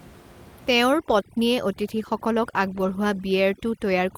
তেওঁৰ পত্নীয়ে অতিথিসকলক আগবঢ়োৱা বিয়েৰটো তৈয়াৰ কৰিছিল।